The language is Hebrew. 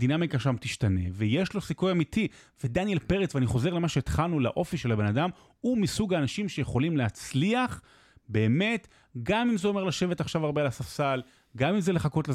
שם תשתנה, ויש לו סיכוי אמיתי. ודניאל פרץ, ואני חוזר למה שהתחלנו, לאופי של הבן אדם, הוא מסוג האנשים שיכולים להצליח. באמת, גם אם זה אומר לשבת עכשיו הרבה על הספסל, גם אם זה לחכות